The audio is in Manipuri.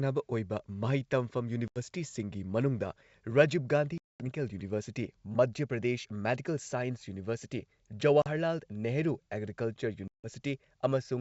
ꯑꯣꯏꯕ ꯃꯍꯩ ꯇꯝꯐꯝ ꯌꯨꯅꯤꯚꯔꯁꯤꯇꯤꯁꯤꯡꯒꯤ ꯃꯅꯨꯡꯗ Rajiv Gandhi technical university , Madhya Pradesh medical science university, Jawaharlal Nehru agriculture university ꯑꯃꯁꯨꯡ